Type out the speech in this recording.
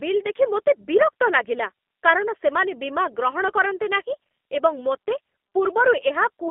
bill ଦେଖି ମୋତେ ବିରକ୍ତ ଲାଗିଲା, କାରଣ ସେମାନେ ବୀମା ଗ୍ରହଣ କରନ୍ତି ନାହିଁ ଏବଂ ମୋତେ ପୂର୍ବରୁ ଏହା